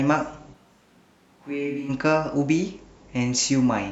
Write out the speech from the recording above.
Mak Kuih Bingka Ubi and Siew Mai